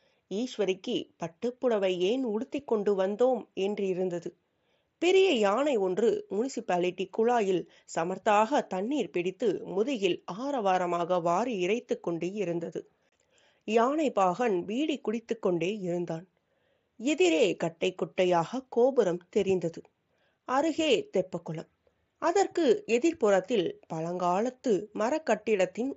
ஈஸ்வரிக்கு பட்டுப்புடவை ஏன் உடுத்தி கொண்டு வந்தோம் என்று இருந்தது பெரிய யானை ஒன்று முனிசிபாலிட்டி குழாயில் சமர்த்தாக தண்ணீர் பிடித்து முதுகில் ஆரவாரமாக வாரி இறைத்து கொண்டு இருந்தது யானை பாகன் பீடி குடித்துக்கொண்டே இருந்தான் எதிரே கட்டை குட்டையாக கோபுரம் தெரிந்தது அருகே தெப்பக்குளம் அதற்கு எதிர்ப்புறத்தில் பழங்காலத்து மரக்கட்டிடத்தின்